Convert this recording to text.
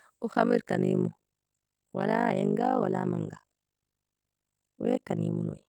Oui khamerka nemo wala inga wala manga, wake nemonui